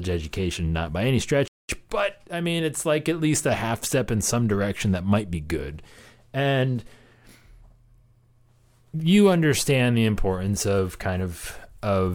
education, not by any stretch, but I mean it's like at least a half step in some direction that might be good. And you understand the importance of kind of of